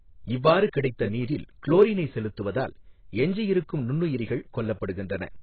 இவ்வாறு கிடைத்த நீாில் குளோாினை செலுத்துவதால் எஞ்சியிருக்கும் நுண்ணுயிாிகள் கொல்லப்படுகின்றன.